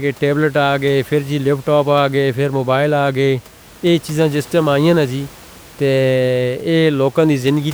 کہ ٹیبلٹ آگئے، پھر جی لیپٹاپ آگئے، پھر موبائل آگئے، این چیزیں جس ٹائم آئیں ہیں نا جی، تے یہ لوگوں نے زندگی